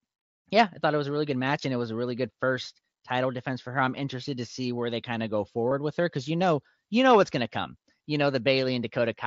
yeah, I thought it was a really good match and it was a really good first title defense for her. I'm interested to see where they kind of go forward with her because you know, you know what's going to come. You know, the Bayley and Dakota